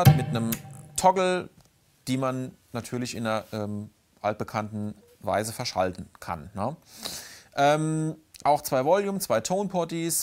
mit einem Toggle, die man natürlich in einer ähm, altbekannten Weise verschalten kann. Ne? Ähm, auch zwei Volume, zwei Tone Potties